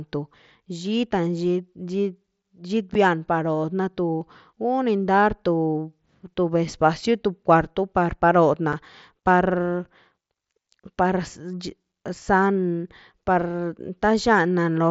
kanto llitan llid llid llidnia parod na to unindarto to espacio to kwarto par parod na par san na para tasha na